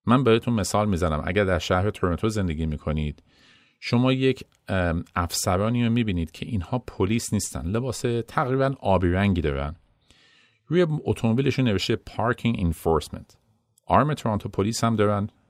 من براتون مثال میزنم اگر در شهر تورنتو زندگی میکنید شما یک افسرانی رو میبینید که اینها پلیس نیستن لباس تقریبا آبی رنگی دارن روی اتومبیلشون نوشته پارکینگ انفورسمنت آرم تورنتو پلیس هم دارن